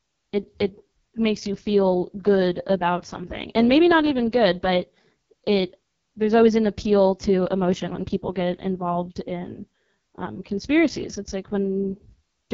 it it makes you feel good about something. And maybe not even good, but it there's always an appeal to emotion when people get involved in um, conspiracies. It's like when